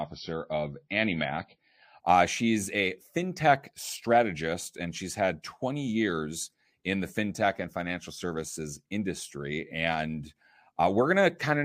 Officer of Annie Mac. Uh, she's a fintech strategist, and she's had 20 years in the fintech and financial services industry. And uh, we're gonna kind of